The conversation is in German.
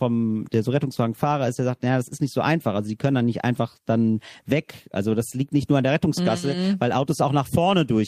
vom, der so Rettungswagenfahrer ist, der sagt, naja, das ist nicht so einfach. Also die können dann nicht einfach dann weg. Also das liegt nicht nur an der der Rettungsgasse, mhm. weil Autos auch nach vorne durch